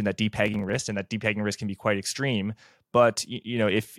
that depegging risk, and that depegging risk can be quite extreme. But you know, if